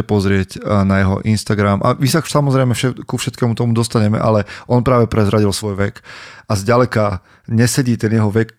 pozrieť eh, na jeho Instagram. A my sa samozrejme ku všetkému tomu dostaneme, ale on práve prezradil svoj vek. A zďaleka nesedí ten jeho vek